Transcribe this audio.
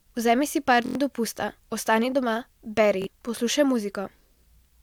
Vzemi si par dni dopusta, ostani doma, beri, poslušaj muziko.